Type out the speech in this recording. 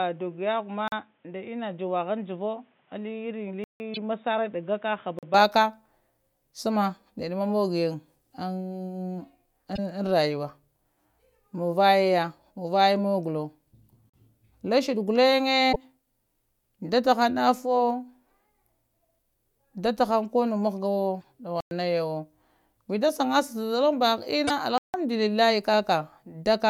dogowo yahgwe ma dan enna jowaha an jauhowo alli irin li massare ɗakka haɓaɓaka sama nɗe ma mayoyan an rayiwa muva ya muvaye mogalowo lashidi guken datta ghang daffowo dattahan koh nuwo mahgawo duhum nayawo vita sangasa zaɗalan mbaha enna alhamdulillahi kakan daɗɗa